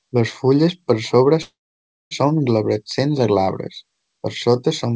Les fulles per sobre són glabrescents a glabres, per sota són